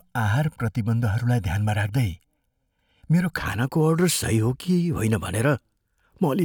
आहार प्रतिबन्धहरूलाई ध्यानमा राख्दै, मेरो खानाको अर्डर सही हो कि होइन भनेर म अलि